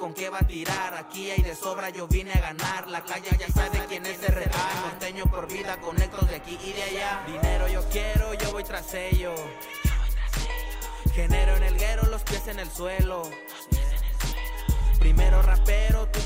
con qué va a tirar, aquí hay de sobra, yo vine a ganar, la calle ya sabe quién es RA, norteño por vida, conectos de aquí y de allá, dinero yo quiero, yo voy tras ello, genero en el guero, los pies en el suelo, primero rapero, tú